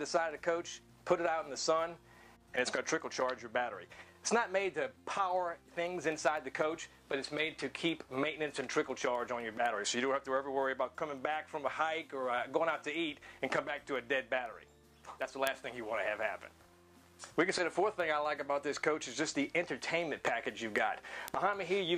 the side of the coach, put it out in the sun, and it's going to trickle charge your battery. It's not made to power things inside the coach, but it's made to keep maintenance and trickle charge on your battery. So you don't have to ever worry about coming back from a hike or uh, going out to eat and come back to a dead battery. That's the last thing you want to have happen. We can say the fourth thing I like about this coach is just the entertainment package you've got. Behind me here, you've